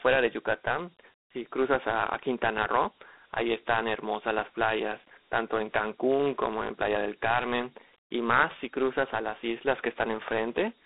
fuera de Yucatán, si cruzas a, a Quintana Roo, ahí están hermosas las playas, tanto en Cancún como en Playa del Carmen, y más si cruzas a las islas que están enfrente.